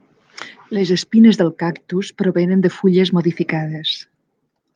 Les espines dels cactus provenen de fulles modificades.